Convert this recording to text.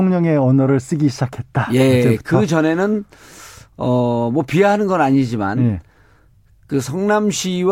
대통령의 언어를 쓰기 시작했다. 예. 그 전에는 어, 뭐 비하하는 건 아니지만 예. 그 성남시와